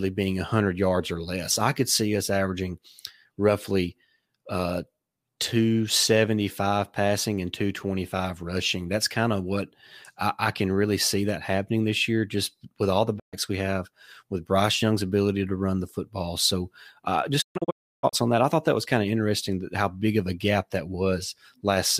being 100 yards or less. I could see us averaging roughly uh, 275 passing and 225 rushing. That's kind of what I, I, can really see that happening this year, just with all the backs we have, with Bryce Young's ability to run the football. So, uh, just kind of what your thoughts on that? I thought that was kind of interesting that how big of a gap that was last